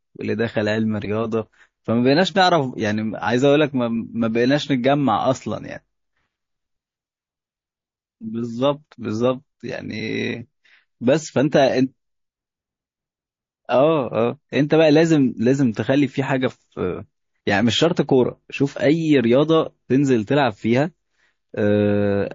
واللي دخل علم رياضة فما بقيناش نعرف يعني عايز أقول لك ما, ما بقيناش نتجمع أصلا يعني بالظبط بالظبط يعني بس فأنت أنت اه اه أنت بقى لازم لازم تخلي في حاجة في يعني مش شرط كورة شوف أي رياضة تنزل تلعب فيها آه،